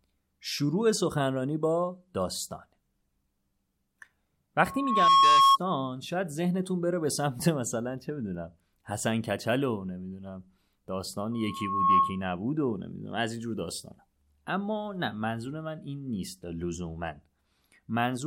شروع سخنرانی با داستان وقتی میگم داستان شاید ذهنتون بره به سمت مثلا چه میدونم حسن کچل و نمیدونم داستان یکی بود یکی نبود و نمیدونم از اینجور داستانم اما نه منظور من این نیست لزوما منظور